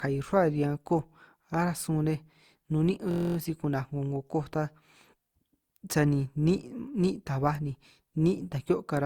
ka'i rruhua riñan koj aráj sun nej nun níin' un si ku'naj ko'ngo koj ta sani níin' níin' taj baj ni níin' ta kihio'